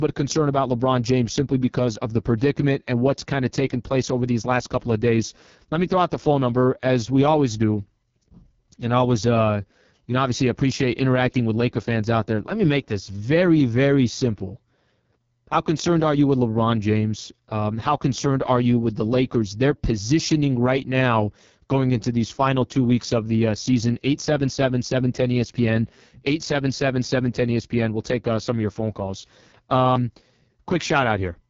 bit of concern about LeBron James simply because of the predicament and what's kind of taken place over these last couple of days. Let me throw out the phone number as we always do, and I always, uh, you know, obviously appreciate interacting with Laker fans out there. Let me make this very, very simple. How concerned are you with LeBron James? Um, how concerned are you with the Lakers? Their positioning right now going into these final two weeks of the uh, season. 877 710 ESPN. 877 710 ESPN. We'll take uh, some of your phone calls. Um, quick shout out here